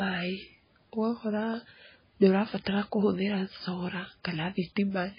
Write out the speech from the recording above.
maĩ, ũgakora nĩũrabatara kũhũthĩra cora kana thitima